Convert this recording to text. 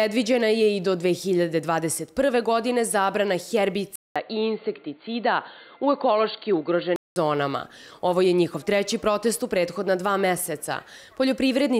Predviđena je i do 2021. godine zabrana herbicida i insekticida u ekološki ugroženim zonama. Ovo je njihov treći protest u prethodna dva meseca. Poljoprivrednici